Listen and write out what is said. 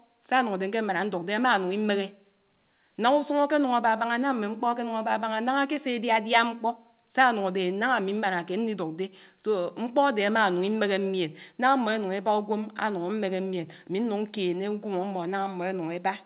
sá ànùñ ádé ñkémáná ndúk dé ámánùñ imégé. Náná úsúñ ákěbábáñá náná mmè mkpọ́ ákébábáñá, náñá èkésé édiñdiá mkpọ. Sá ánùñ àdé náñá àmi mmànàke nniduk dé mkpọ adé áma ánúñ ámmégé mmien, àmi nùñ ñkèné úgwóm àmọ̀ náñá ámmọ̀ ènùñ ébá